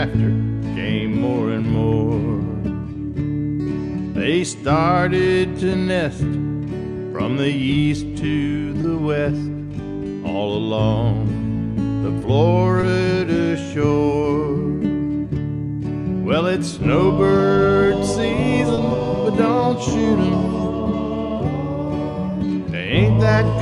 came more and more. They started to nest from the east to the west, all along the Florida shore. Well, it's snowbird season, but don't shoot 'em. They ain't that